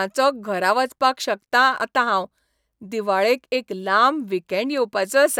घरा वचपाक शकतां आतां हांव दिवाळेक एक लांब वीकेंड येवपाचो आसा.